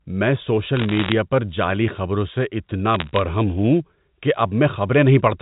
میں social media پر جعلی خبروں سے اتنا برہم ہوں کہ اب میں خبریں نہیں پڑھتا۔